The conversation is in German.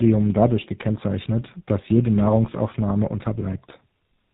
Stadium dadurch gekennzeichnet, dass jede Nahrungsaufnahme unterbleibt.